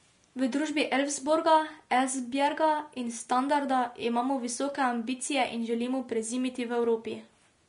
V družbi Elfsborga, Esbjerga in Standarda imamo visoke ambicije in želimo prezimiti v Evropi.